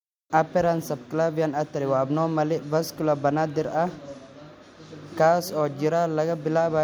Aberrant subclavian artery waa anomaly vascular naadir ah kaas oo jira laga bilaabo